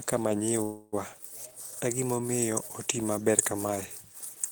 nyaka manyiwa e gimomiyo oti maber kamae,